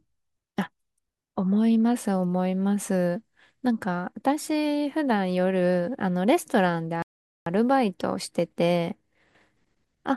思います、思います。なんか、私、普段夜、あの、レストランでアルバイトをしてて、あ、